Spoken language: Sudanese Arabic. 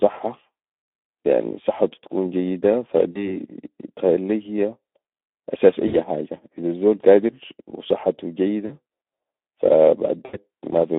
الصحة يعني صحتو يكون جيدة فاتخيل لي هي ده اساس أي حاجه إذا الزول قادر وصحتو جيده فبعداك مافي